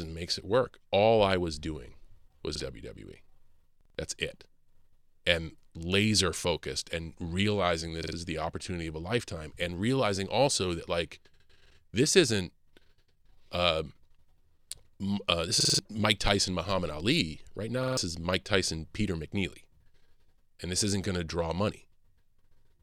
and makes it work. All I was doing was WWE. That's it. And laser focused and realizing this is the opportunity of a lifetime and realizing also that like this isn't uh, uh, this isn't Mike Tyson Muhammad Ali right now this is Mike Tyson Peter McNeeley and this isn't going to draw money